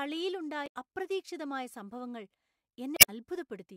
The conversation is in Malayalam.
കളിയിൽ ഉണ്ടായ അപ്രതീക്ഷിതമായ സംഭവങ്ങൾ എന്നെ അത്ഭുതപ്പെടുത്തി.